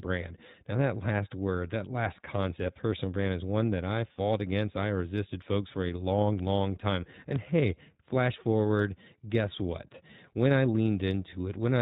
Brand. Now, that last word, that last concept, personal brand, is one that I fought against. I resisted folks for a long, long time. And hey, Flash forward, guess what? When I leaned into it, when I